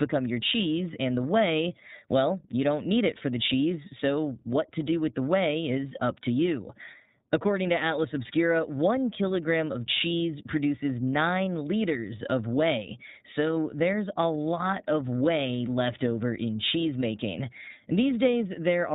become your cheese and the whey, well, you don't need it for the cheese, so what to do with the whey is up to you. According to Atlas Obscura, one kilogram of cheese produces nine liters of whey, so there's a lot of whey left over in cheese making. these days, there